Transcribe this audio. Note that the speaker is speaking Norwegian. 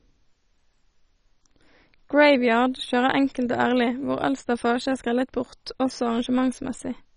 Graveyard kjører enkelt og ærlig, hvor all staffasje er skrellet bort også arrangementsmessig.